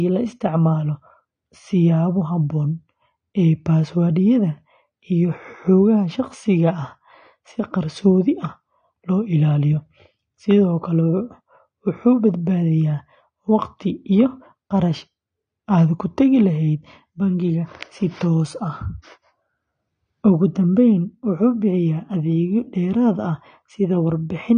la isticmaalo siyaabo habboon oo password-yada iyo xogaha shakhsiga ah si qarsoodi ah loo ilaaliyo; sidoo kale, wuxuu badbaadiyaa wakhti iyo kharash aad ku tagi lahayd bangiga si toos ah; ugu dambeyn, wuxuu bixiya adeegyo dheeraad ah sida warbixin xisaabeed